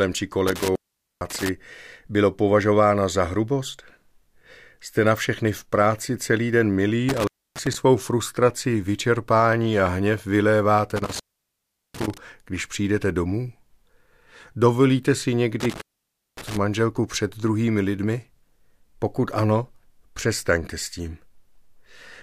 či kolegou bylo považováno za hrubost? Jste na všechny v práci celý den milí, svou frustraci, vyčerpání a hněv vyléváte když přijdete domů? Dovolíte si někdy manželku před druhými lidmi? Pokud ano, přestaňte s tím.